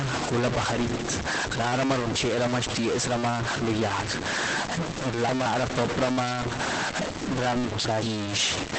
gula ra pajarit´, laramaa runcheramaa xtiezramaa lo gyag, laramaa rtopramaa ra mdahg gyíex,